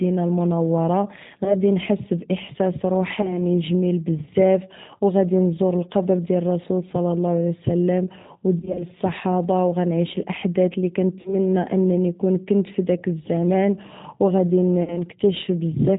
المنورة غادي نحس باحساس روحاني جميل بزاف و غادي نزور القبر ديال الرسول صلى الله عليه و سلام و ديال الصحابة و غنعيش الاحداث اللي كنتمنى اني كون كنت فداك الزمان و غادي نكتشف بزاف